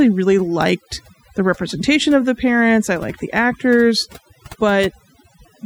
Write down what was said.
really liked the representation of the parents, I liked the actors, but